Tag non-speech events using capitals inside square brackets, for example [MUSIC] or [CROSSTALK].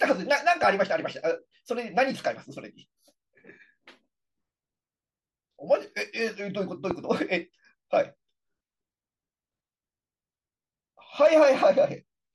たはず。な、なんかありました、ありました。あそれに何使いますそれに。お前、え、え、どういうこと、どういうこと [LAUGHS] え、はい。はいはいはいはい。